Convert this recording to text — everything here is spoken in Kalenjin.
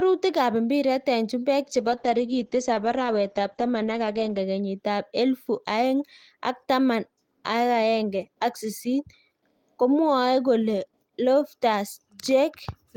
Arorutik ab mpiret en chumbek chebo tarikit tisap arawet ap taman ak agenge kenyit ab elfu aeng ak taman ahenge ak sisit komwae kole ; Loftus-Cheek,